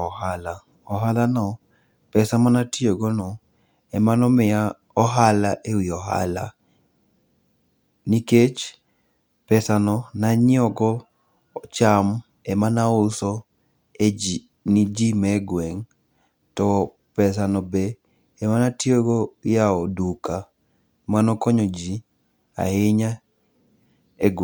ohala, ohalano, pesa manatiyogono, ema nomiya ohala e wi ohala nikech pesano nanyiewogo cham ema nauso ni ji ma e gweng,' to pesano be ema natiyogo yawo duka manokonyo ji ahinya e